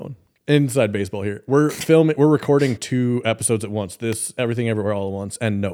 one inside baseball here. We're filming, we're recording two episodes at once. This everything everywhere all at once and Nope.